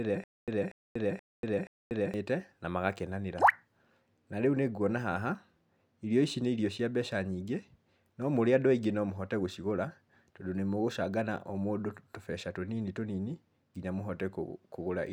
maiguanĩte na magakenanĩra. Na rĩu nĩ nguona haha irio ici nĩ irio cia mbeca nyingĩ, no mũrĩ andũ aingĩ no mũhote gũcigũra, tondũ nĩ mũgũcangana o mũndũ tũbeca tũnini tũnini, nginya mũhote kũgũra